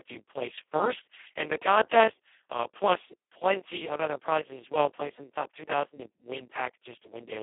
if you place first in the contest, uh, plus plenty of other prizes as well. Place in the top 2,000 to win packages to Win